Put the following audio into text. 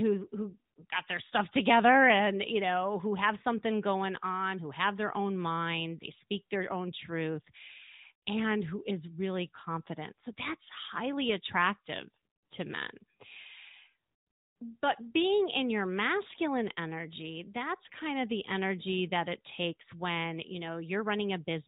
who who got their stuff together and you know who have something going on who have their own mind they speak their own truth and who is really confident. So that's highly attractive to men. But being in your masculine energy, that's kind of the energy that it takes when, you know, you're running a